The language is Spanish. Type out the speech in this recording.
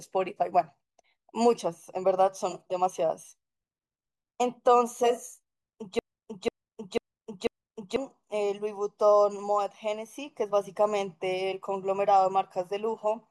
Spotify, bueno, muchas, en verdad son demasiadas. Entonces, yo con eh, Louis Vuitton, Moet Hennessy, que es básicamente el conglomerado de marcas de lujo